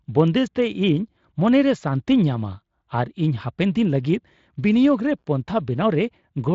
ᱵᱚᱱᱫᱮᱡ ᱛᱮ ᱤᱧ ᱢᱚᱱᱨᱮ ᱥᱟᱹᱱᱛᱤᱧ ᱧᱟᱢᱟ ᱟᱨ ᱤᱧ ᱦᱟᱯᱮᱱ ᱫᱤᱱ ᱞᱟᱹᱜᱤᱫ ᱵᱤᱱᱤᱭᱳᱜᱽ ᱨᱮ ᱯᱚᱱᱛᱷᱟ ᱵᱮᱱᱟᱣ ᱨᱮ